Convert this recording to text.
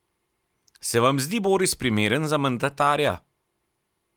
Se vam zdi Boris primeren za mandatarja?